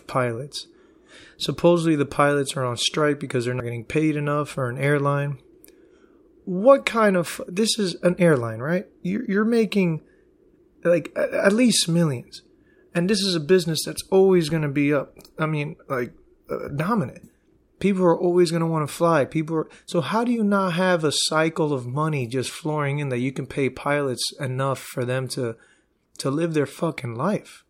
pilots. Supposedly the pilots are on strike because they're not getting paid enough for an airline. What kind of this is an airline, right? You're, you're making like at least millions, and this is a business that's always going to be up. I mean, like uh, dominant. People are always going to want to fly. People are, so how do you not have a cycle of money just flooring in that you can pay pilots enough for them to to live their fucking life?